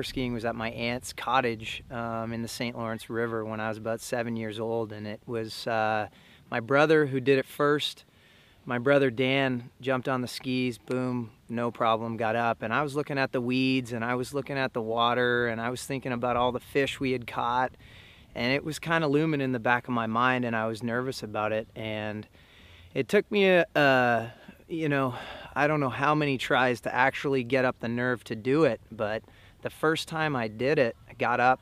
skiing was at my aunt's cottage um, in the St. Lawrence River when I was about seven years old, and it was uh, my brother who did it first. My brother Dan jumped on the skis, boom, no problem, got up. And I was looking at the weeds and I was looking at the water and I was thinking about all the fish we had caught. And it was kind of looming in the back of my mind and I was nervous about it. And it took me a, a you know, I don't know how many tries to actually get up the nerve to do it, but the first time I did it, I got up,